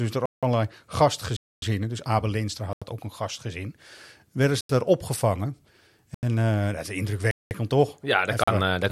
dus door allerlei gastgezinnen. Dus Abel Linster had ook een gastgezin. Werden ze daar opgevangen. En eh, dat is indrukwekkend, toch? Ja, daar kan, uh, daar